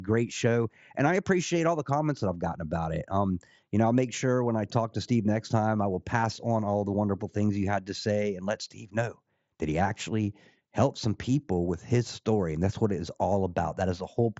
great show. And I appreciate all the comments that I've gotten about it. Um, you know, I'll make sure when I talk to Steve next time, I will pass on all the wonderful things you had to say and let Steve know that he actually help some people with his story. And that's what it is all about. That is the whole